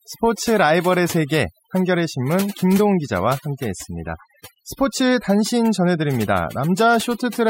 스포츠 라이벌의 세계 한겨레 신문 김동훈 기자와 함께했습니다. 스포츠 단신 전해드립니다. 남자 쇼트트랙